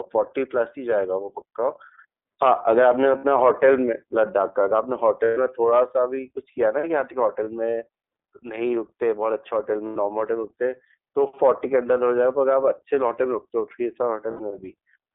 forty plus ही जाएगा वो पक्का हाँ अगर आपने अपना होटल में लद्दाख का अगर आपने होटल में थोड़ा सा भी कुछ किया ना कि यहाँ ठीक होटल में नहीं रुकते बहुत अच्छे होटल में नॉर्मल होटल में रुकते तो फोर्टी के अंदर हो जाएगा पर अगर आप अच्छे होटल में रुकते हो थ्री स्टार होटल में भी